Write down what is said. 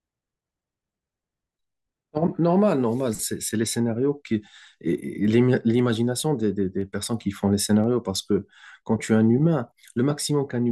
Norm- Normal, normal, c'est c'est les scénarios qui, et- et l'im- l'imagination des, des- des personnes qui font les scénarios, parce que quand tu es un humain, le maximum qu'un